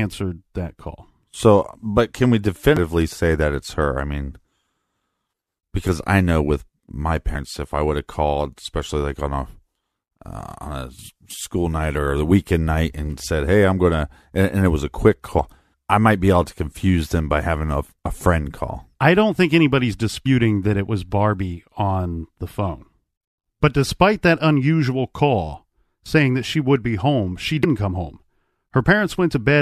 answered that call. So, but can we definitively say that it's her? I mean, because I know with my parents, if I would have called, especially like on a uh, on a school night or the weekend night and said, "Hey, I'm gonna," and, and, it was a quick call, I might be able to confuse them by having a, a friend call. I don't think anybody's disputing that it was Barbie on the phone, but despite that unusual call saying that she would be home, she didn't come home. Her parents went to bed